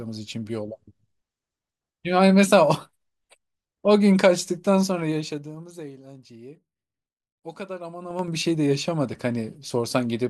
için bir olay. Yani mesela o, o gün kaçtıktan sonra yaşadığımız eğlenceyi o kadar aman aman bir şey de yaşamadık. Hani sorsan gidip